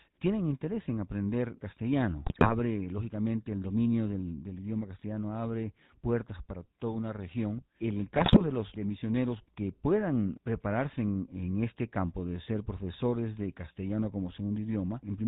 tienen interés en aprender castellano abre, lógicamente, el dominio del, idioma castellano, abre puertas para toda una región. En el caso de los misioneros que puedan prepararse en, este campo de ser profesores de castellano como segundo idioma, en